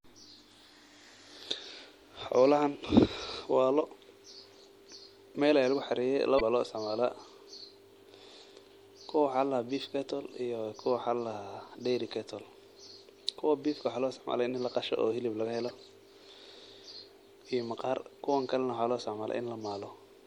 Howlahan waa loo, Mel aya lugu xareeye, laba waa loo isticmaala, kuwo waxa ladhaha beef cattle kuwo waxa ladhaha dairy cattle, kuwo beef waxa loo isticmaala ini laqasho oo hilib laga helo iyo maqaar kuwan kale na waxaa loo isticmaala ini la maalo,